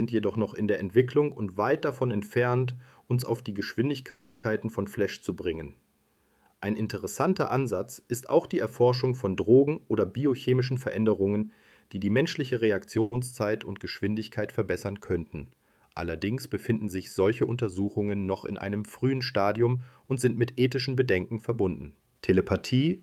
jedoch noch in der Entwicklung und weit davon entfernt, uns auf die Geschwindigkeiten von Flash zu bringen. Ein interessanter Ansatz ist auch die Erforschung von Drogen oder biochemischen Veränderungen, die die menschliche Reaktionszeit und Geschwindigkeit verbessern könnten Allerdings befinden sich solche Untersuchungen noch in einem frühen Stadium und sind mit ethischen Bedenken verbunden. Telepathie